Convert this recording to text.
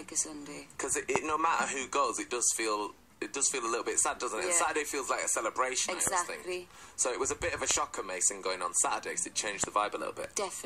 a Sunday because it, it, no matter who goes, it does feel it does feel a little bit sad, doesn't it? Yeah. And Saturday feels like a celebration. Exactly. So it was a bit of a shocker, Mason, going on Saturday because it changed the vibe a little bit.